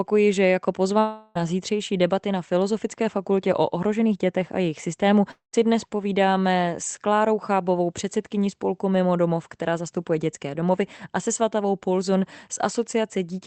opakuji, že jako pozvánku na zítřejší debaty na Filozofické fakultě o ohrožených dětech a jejich systému si dnes povídáme s Klárou Chábovou, předsedkyní spolku Mimo domov, která zastupuje dětské domovy, a se Svatavou Polzon z Asociace Dítě